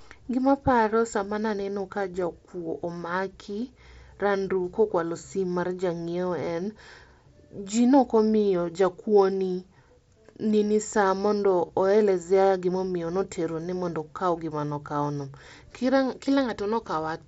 Gimaparo sama naneno ka jakwo omaki Randuu kokwalo sim mar jang'iwo en, jii nokomio jakwo ni nini saa mondo oelezea gimomio notero ni mondo okao gima nokao no. Kira kila ng'ato nokao